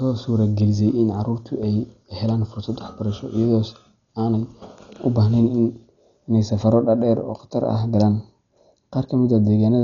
suuragelisey in carruurta ay helaan fursad waxbarasho iyadoo aanay u baahnayn inay safarro dhaadheer oo khatar ah galaan. Qaar ka mid ah deegaannada